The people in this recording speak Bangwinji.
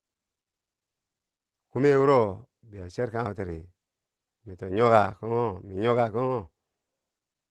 kume wuro biya cherkanghuu tiri, mi too nyoka ki on mi nyoka ki on,